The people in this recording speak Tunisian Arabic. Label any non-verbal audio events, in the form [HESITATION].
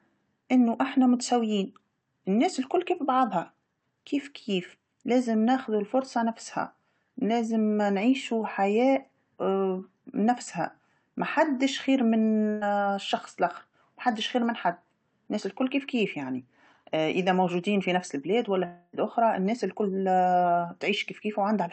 أنو أحنا متساويين، الناس الكل كيف بعضها، كيف كيف، لازم ناخذو الفرصه نفسها، لازم نعيشو حياه [HESITATION] نفسها محدش خير من [HESITATION] الشخص اللاخر، محدش خير من حد، الناس الكل كيفكيف يعني، إذا موجودين في نفس البلاد ولا أخرى، الناس الكل [HESITATION] تعيش كيفكيف وعندها